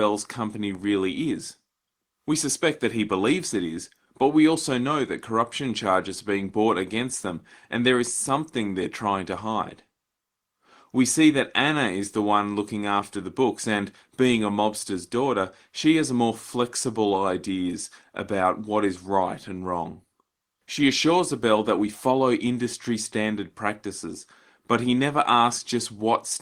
Abel's company really is. We suspect that he believes it is, but we also know that corruption charges are being brought against them and there is something they're trying to hide. We see that Anna is the one looking after the books and, being a mobster's daughter, she has more flexible ideas about what is right and wrong. She assures Abel that we follow industry standard practices, but he never asks just what